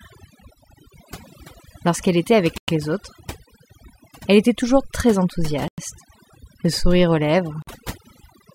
Lorsqu'elle était avec les autres, elle était toujours très enthousiaste, le sourire aux lèvres.